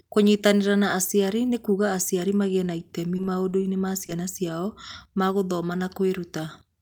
Kũnyitanĩra na aciari nĩ kuuga aciari magĩe na itemi maũndũ-inĩ ma ciana ciao ma gũthoma na kwĩruta.